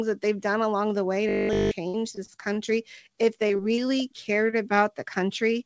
that they've done along the way to really change this country, if they really cared about the country,